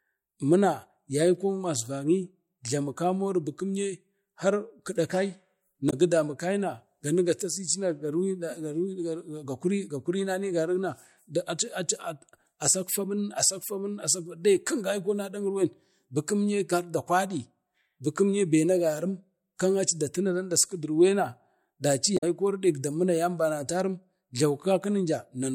mma yaikon masvanye jlamu kamori gari kiɗa bai na gidamu kaina gani gatasici na gakuri nan i gari aci aci aci asak famin asak famin dekin əngaikon aɗarwen bikimy dan dakwasi bikimye ben agarin kam aci dati na daskirwen dci yai kori na yambanatarim jlawu kakuninja